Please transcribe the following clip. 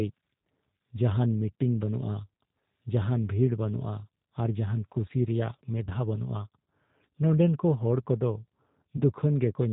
ᱡᱟᱦᱟᱱ ᱢᱤᱴᱤᱝ ᱵᱟᱹᱱᱩᱜᱼᱟ, ᱡᱟᱦᱟᱱ ᱵᱷᱤᱲ ᱵᱟᱹᱱᱩᱜᱼᱟ ᱟᱨ ᱡᱟᱦᱟᱱ ᱠᱩᱥᱤ ᱨᱮᱭᱟᱜ ᱢᱮᱫᱽᱦᱟ ᱵᱟᱹᱱᱩᱜᱼᱟ ᱾ ᱱᱚᱸᱰᱮᱱ ᱠᱚ ᱦᱚᱲ ᱠᱚᱫᱚ ᱫᱩᱠᱷᱟᱱ ᱜᱮᱠᱚ